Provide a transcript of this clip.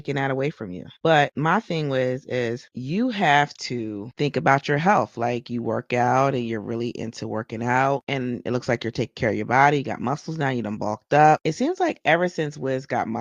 that away from you. But my thing was is you have to think about your health. Like you work out and you're really into working out and it looks like you're taking care of your body. You got muscles now, you done bulked up. It seems like ever since Wiz got